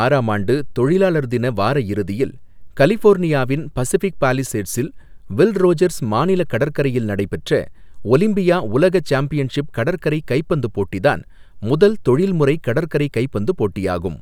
ஆறாம் ஆண்டு தொழிலாளர் தின வார இறுதியில் கலிஃபோர்னியாவின் பசிஃபிக் பாலிசேட்ஸில் வில் ரோஜர்ஸ் மாநில கடற்கரையில் நடைபெற்ற ஒலிம்பியா உலக சாம்பியன்ஷிப் கடற்கரை கைப்பந்து போட்டி தான் முதல் தொழில்முறை கடற்கரை கைப்பந்து போட்டியாகும்.